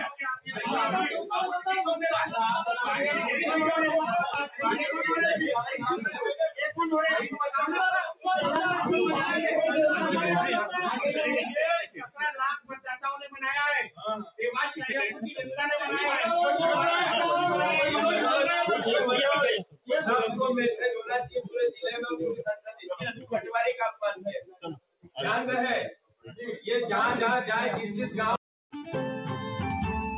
सत्रह लाख मतदाताओं ने बनाया है देवासी जनता ने बनाया है होना जी पूरे जिले में पूरी संसद पटवारी का अपमान किया ध्यान में है ये जहाँ जहाँ जाए जिस जिस गाँव